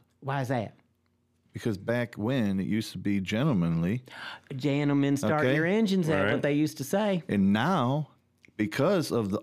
Why is that? Because back when it used to be gentlemanly, Gentlemen, start Okay. your engines. That's Right. what they used to say. and now because of the,